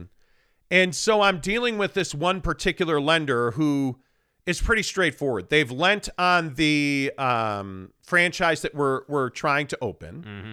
And so I'm dealing with this one particular lender who is pretty straightforward. They've lent on the um, franchise that we're we're trying to open. Mm-hmm.